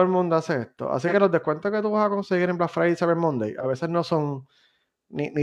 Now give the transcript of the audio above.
el mundo hace esto. Así que los descuentos que tú vas a conseguir en Black Friday y Cyber Monday a veces no son... Ni,